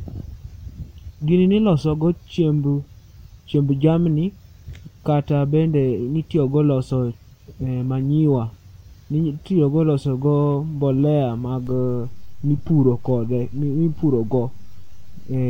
Gini niloso go chiemb chiemb jamni kata bende nitiyo go loso manyiwa nitiyo go loso go mbolea mipuro kod mipuro go.